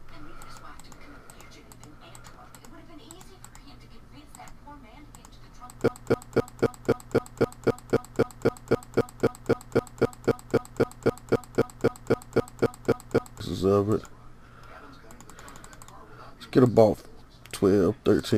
There pieces of it. Let's get about 12, 13